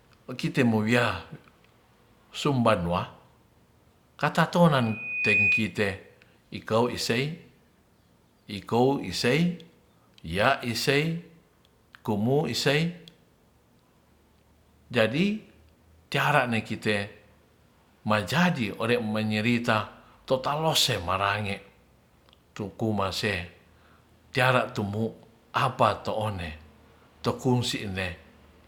kite mowia sumbanua katatonan teng kite ikou isei- ya'ise kumu'isei jadi tiara ne' kite majadi ore'menyerita totalose marange tukumase tiara tumu apa to'one tengku si'ne